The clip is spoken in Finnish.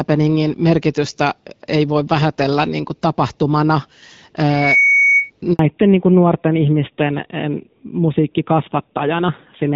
Jatsäpeningin merkitystä ei voi vähätellä niin kuin tapahtumana näiden niin kuin nuorten ihmisten musiikkikasvattajana sinne